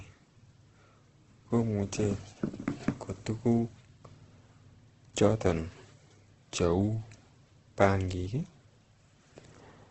komuche ko tuguk choton cheu bangik